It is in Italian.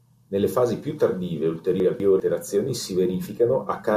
Nelle fasi più tardive ulteriori alterazioni si verificano a carico